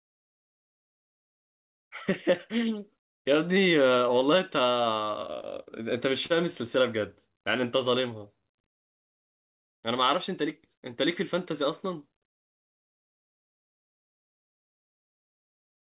يا ابني آه، والله انت انت مش فاهم السلسله بجد يعني انت ظالمها انا ما اعرفش انت ليك انت ليك في الفانتازي اصلا